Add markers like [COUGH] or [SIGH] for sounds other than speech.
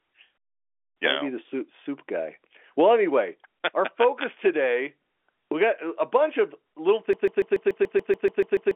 yeah. Be the soup soup guy. Well, anyway, our [LAUGHS] focus today, we got a bunch of little things